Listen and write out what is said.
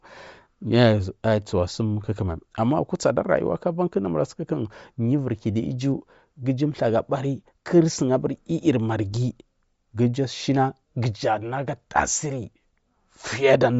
to yu aiyi tsuwa sum kukumai ama banku dumur suku aban ivir kidu iju mthagu abari gabiri yiyi marghi ki iju ashina kuja ana aga tasiri fiyida